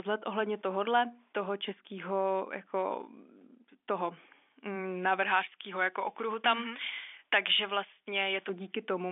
rozhled ohledně tohodle, toho českého jako toho mm, návrhářského jako okruhu tam. Mm-hmm. Takže vlastně je to díky tomu.